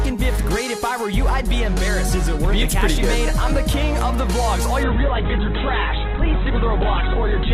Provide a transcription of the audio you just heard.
in fifth grade? If I were you, I'd be embarrassed. Is it worth Beat's the cash you made? I'm the king of the vlogs. All your real life vids are trash. Please stick with Roblox or your